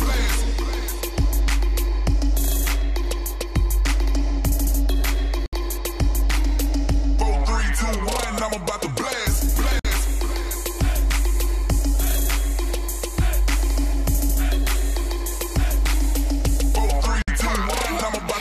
blast.